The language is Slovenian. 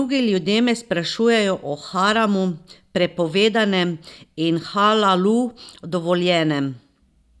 Drugi ljudje me sprašujejo o haramu, prepovedanem, in halalu, dovoljenem.